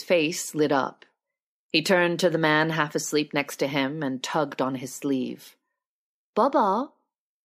face lit up. He turned to the man half asleep next to him and tugged on his sleeve. Baba!